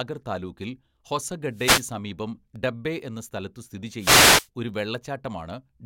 സാഗർ താലൂക്കിൽ ഹൊസഗഡ്ഡെയ്ക്ക് സമീപം ഡബ്ബെ എന്ന സ്ഥലത്തു സ്ഥിതിചെയ്യുന്ന ഒരു വെള്ളച്ചാട്ടമാണ്